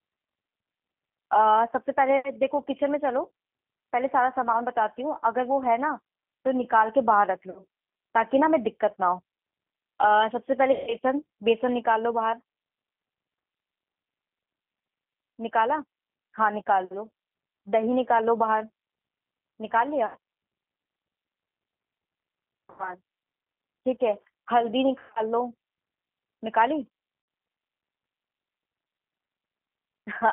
आ, सबसे पहले देखो किचन में चलो पहले सारा सामान बताती हूँ अगर वो है ना तो निकाल के बाहर रख ताकि ना हमें दिक्कत ना हो आ, सबसे पहले बेसन बेसन निकाल लो बाहर निकाला हाँ निकाल लो दही निकाल लो बाहर निकाल लिया ठीक है हल्दी निकाल लो निकाली हाँ